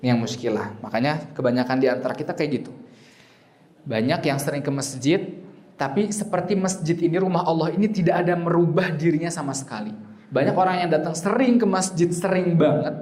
Ini yang muskilah. Makanya kebanyakan di antara kita kayak gitu. Banyak yang sering ke masjid, tapi seperti masjid ini rumah Allah ini tidak ada merubah dirinya sama sekali. Banyak orang yang datang sering ke masjid sering banget,